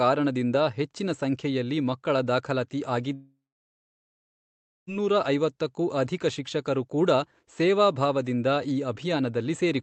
ಕಾರಣದಿಂದ ಹೆಚ್ಚಿನ ಸಂಖ್ಯೆಯಲ್ಲಿ ಮಕ್ಕಳ ದಾಖಲಾತಿ ಆಗಿದ್ದಷ್ಟೇ ಮುನ್ನೂರ ಐವತ್ತಕ್ಕೂ ಅಧಿಕ ಶಿಕ್ಷಕರು ಕೂಡ ಸೇವಾ ಭಾವದಿಂದ ಈ ಅಭಿಯಾನದಲ್ಲಿ